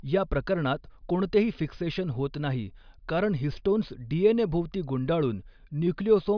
या प्रकरणात कोणतेही फिक्सेशन होत नाही कारण हिस्टोन्स डीएनएभोवती गुंडाळून न्यूक्लियोसोम